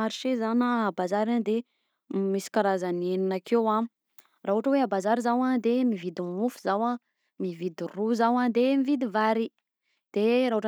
zaho na a bazary any de misy karazany enina akeo a, raha ohatra hoe a barazy zaho a de mividy mofo zaho a mividy ro zaho a de mividy vary, de raha ohatra